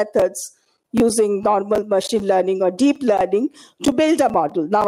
methods using normal machine learning or deep learning to build a model.